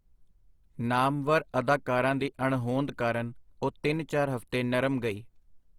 ਨਾਮਵਰ ਅਦਾਕਾਰਾਂ ਦੀ ਅਣਹੋਂਦ ਕਾਰਨ ਉਹ ਤਿੰਨ ਚਾਰ ਹਫਤੇ ਨਰਮ ਗਈ.